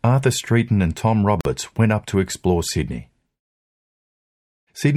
Arthur Streeton and Tom Roberts went up to explore Sydney. Sydney's